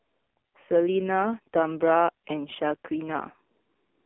Salina Tambra and Shaquana